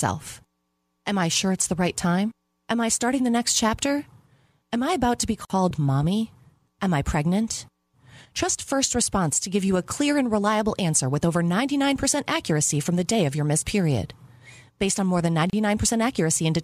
herself. Am I sure it's the right time? Am I starting the next chapter? Am I about to be called mommy? Am I pregnant? Trust First Response to give you a clear and reliable answer with over 99% accuracy from the day of your missed period. Based on more than 99% accuracy in